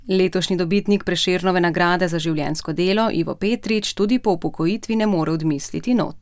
Letošnji dobitnik Prešernove nagrade za življenjsko delo Ivo Petrić tudi po upokojitvi ne more odmisliti not.